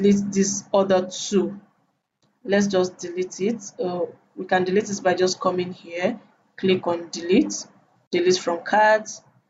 delete this other two. Let's just delete it. Uh, we can delete this by just coming here. Click on delete. Delete from cards.